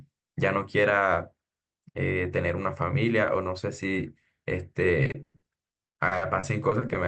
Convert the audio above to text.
ya no quiera eh, tener una familia o no sé si este, haga- pasen cosas que me